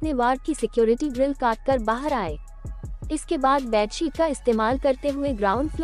अपने वार्ड की security grill काट कर बाहर आए इसके बाद बेडशीट का इस्तेमाल करते हुए ग्राउंड